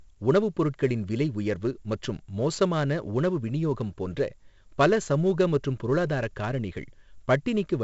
உணவுப் பொருட்களின் விலை உயர்வு மற்றும் மோசமான உணவு விநியோகம் போன்ற பல சமூக மற்றும் பொருளாதார காரணிகள் பட்டினிக்கு